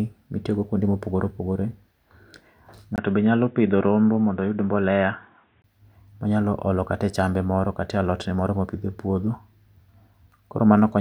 mitiyo go kuonde mopogore opogore, ng'ato be nyalo pidho rombo mondo oyud mbolea monyalo olo e chambe kata alot ne moro mopidho e puodho koro mano